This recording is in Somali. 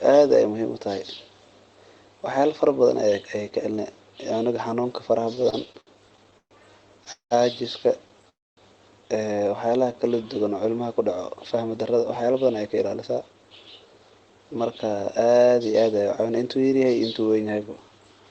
aad ayeey muhiim utahay aad iyo aad ayeey ucawineysa inta uu yar yahay iyo marki uu weynado.